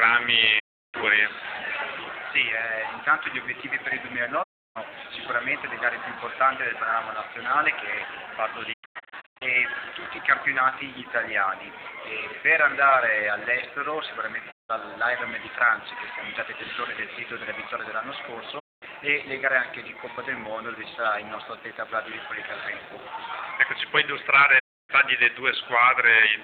programmi futuri? Sì, eh, intanto gli obiettivi per il 2009 sono sicuramente le gare più importanti del programma nazionale che è Bartolino e tutti i campionati italiani. E per andare all'estero sicuramente sarà l'Ironman di Francia che siamo già detentori del titolo della vittoria dell'anno scorso e le gare anche di Coppa del Mondo dove sarà il nostro atleta Vladimir Policarpenko. Ecco, ci puoi illustrare dettagli le due squadre, i